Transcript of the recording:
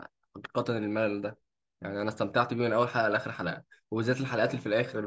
حقيقه الملل ده يعني انا استمتعت بيه من اول حلقه لاخر حلقه وبالذات الحلقات اللي في الاخر اللي